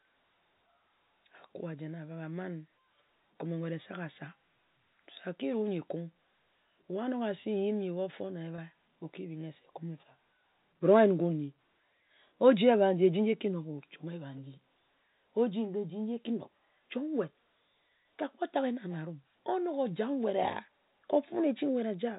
aman nkume esagasa aki rowe yi kung anok asi nyim yii bo for na ebia, oki binghi-ye se kume nfa, br-oyen ngun nyi? Oji ebhat nji eji eki nob-o, chong ebhat nji. Oji nga eji eki-nob, chong nwut ka kpo taghe na anna-rum, onok ojak nwut eyeh, ofon echi nwut eja,